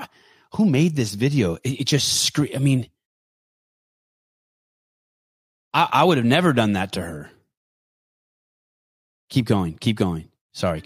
who made this video? It, it just I mean, I, I would have never done that to her. Keep going. Keep going. Sorry. Keep